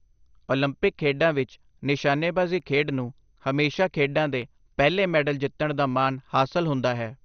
Olympic ਖੇਡਾਂ ਵਿੱਚ ਨਿਸ਼ਾਨੇਬਾਜ਼ੀ ਖੇਡ ਨੂੰ ਹਮੇਸ਼ਾ ਖੇਡਾਂ ਦੇ ਪਹਿਲੇ ਮੈਡਲ ਜਿੱਤਣ ਦਾ ਮਾਣ ਹਾਸਲ ਹੁੰਦਾ ਹੈ।